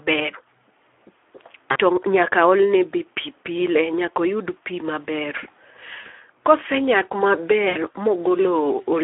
ber to be nyaka ol ne be pi pile nyaka oyud pi ma ber .Kosenyak ma ber ma ogolo